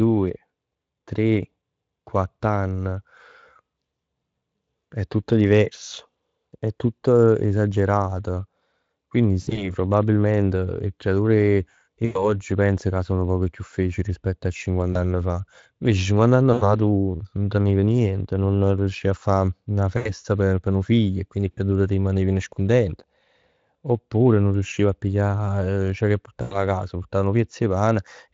doje, tre, quatt'ann è tutto diverso. È tutto esagerat. Quindi sì probabilmente 'e creature 'e oggi penso ca so nu poc chiù felic riespetto a cinquant'anni fa. Invece cinquant'ann fa tu nun teniv nient. Nun riusciv 'a fa 'na festa p' nu figlio e quindi rimaneven scuntent. Oppure nun riusciv 'a piglià, ceh che purtav 'a cas? Purtav nu piezz 'e pan